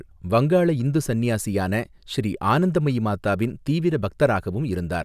வங்காள இந்து சன்னியாசியான ஸ்ரீ ஆனந்தமயி மாதாவின் தீவிர பக்தராகவும் இருந்தார்.